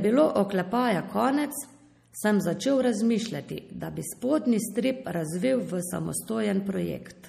bilo Oklepaja konec, sem začel razmišljati, da bi spodnji strip razvil v samostojen projekt.